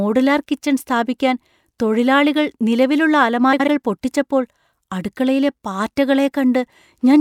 modular kitchen സ്ഥാപിക്കാൻ തൊഴിലാളികൾ നിലവിലുള്ള അലമാരകൾ പൊട്ടിച്ചപ്പോൾ അടുക്കളയിലെ പാറ്റകളെ കണ്ട് ഞാൻ